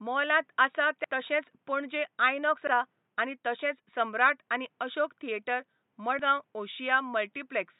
मॉलांत आसा तें तशेंच पणजे आयनॉक्स आसा आनी तशेंच सम्राट आनी अशोक थिएटर मडगांव ओशीया मल्टीप्लॅक्स